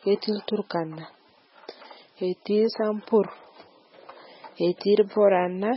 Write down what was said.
etii Turkana eetii samburr etii irburana